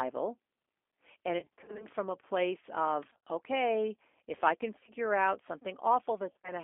survival, and it's coming from a place of, okay, if I can figure out something awful that's going to